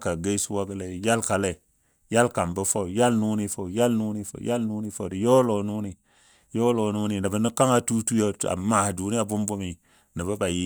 ka gaisuwagɔle, də yalkale, yal kambɔ fou, yal nʊni fou, yal nʊni fou, yal nʊni fou, yɔ lɔ nʊni yɔ lɔ nʊni nəbɔni kanga tuu tuui a maa jʊni a bʊm bʊmi nəbɔ ba ƴɨ